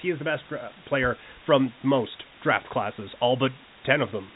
He is the best dra- player from most draft classes, all but 10 of them,